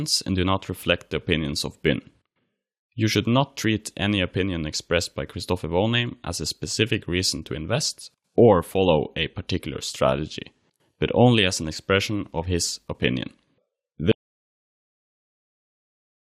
and do not reflect the opinions of BIN. You should not treat any opinion expressed by Christopher Vonheim as a specific reason to invest or follow a particular strategy, but only as an expression of his opinion. This